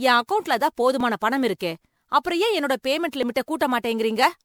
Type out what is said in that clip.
என் அக்கவுண்ட்ல தான் போதுமான பணம் இருக்கே, அப்பறம் ஏன் என்னோட பேமண்ட் லிமிட்ட கூட்ட மாட்டேங்கறீங்க?